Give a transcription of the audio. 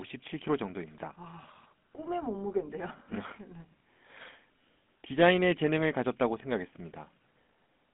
57kg 정도입니다. 아, 꿈의 몸무게인데요. 네. 디자인에 재능을 가졌다고 생각했습니다.